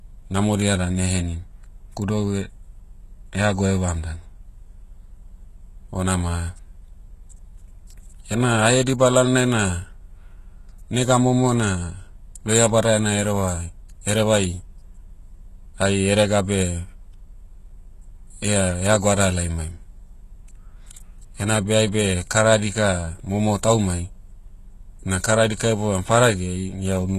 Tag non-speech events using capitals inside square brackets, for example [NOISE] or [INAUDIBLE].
namodia dan [HESITATION] henim. Kudou eh- eha goevam dan. Bona ma, iena hahediba lalnai na, nega momo na, lohiabada ena hereva- herevai, ai eregabe, ea- ea goada laimaim. Enabe aibe kara dika momo taumai, na kara dika iboam padadiai ia unu